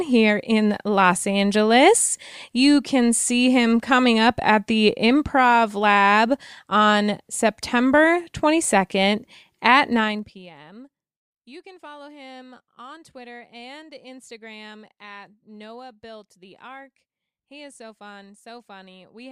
here in Los Angeles. You can see him coming up at the Improv Lab on September 22nd at 9 p.m. You can follow him on Twitter and Instagram at Noah Built the Ark. He is so fun, so funny. We